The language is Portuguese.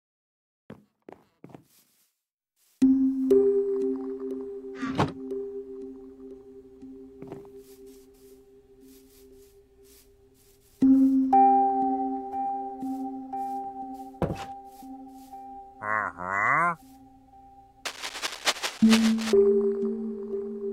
Aham. Uhum.